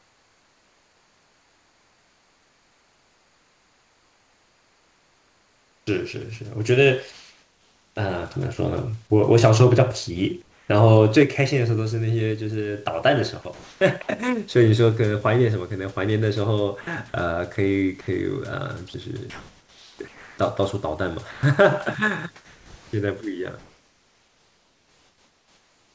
是是是，我觉得，啊，怎么说呢？我我小时候比较皮，然后最开心的时候都是那些就是捣蛋的时候，所以说可能怀念什么？可能怀念的时候，呃，可以可以呃，就是到到处捣蛋嘛。现在不一样，